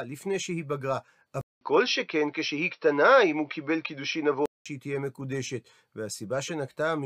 לפני שהיא בגרה, אבל כל שכן כשהיא קטנה, אם הוא קיבל קידושין עבורה, שהיא תהיה מקודשת. והסיבה שנקטה